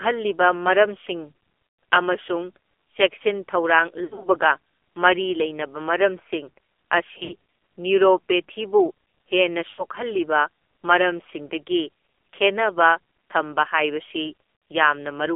ꯊꯣꯛꯍꯜꯂꯤꯕ ꯃꯔꯝꯁꯤꯡ ꯑꯃꯁꯨꯡ ꯆꯦꯛꯁꯤꯟ ꯊꯧꯔꯥꯡ ꯂꯧꯕꯒ ꯃꯔꯤ ꯂꯩꯅꯕ ꯃꯔꯝꯁꯤꯡ ꯑꯁꯤ ꯅ꯭ꯌꯨꯔꯣꯄꯦꯊꯤꯕꯨ ꯍꯦꯟꯅ ꯁꯣꯛꯍꯜꯂꯤꯕ ꯃꯔꯝꯁꯤꯡꯗꯒꯤ ꯈꯦꯟꯅꯕ ꯊꯝꯕ ꯍꯥꯏꯕꯁꯤ ꯌꯥꯝꯅ